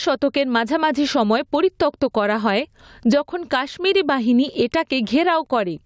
শতকের মাঝামাঝি সময়ে পরিত্যক্ত করা হয়, যখন কাশ্মীরি বাহিনী এটাকে ঘেরাও করে।